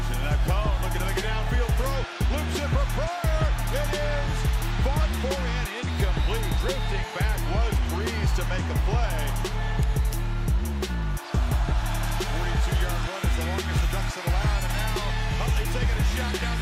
And I call